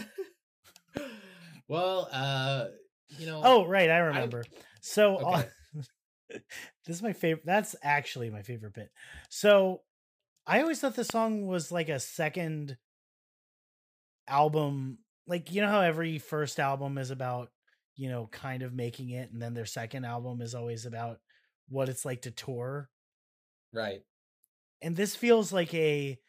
well, uh, you know. Oh right, I remember. I, so okay. this is my favorite. That's actually my favorite bit. So I always thought the song was like a second album. Like you know how every first album is about you know kind of making it, and then their second album is always about what it's like to tour. Right. And this feels like a